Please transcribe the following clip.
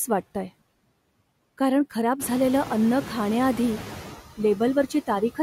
वाटतंय, कारण खराब झालेलं अन्न खाण्याआधी लेबलवरची तारीखच